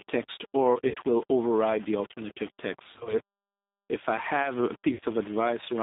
text, or it will override the alternative text. So if if I have a piece of advice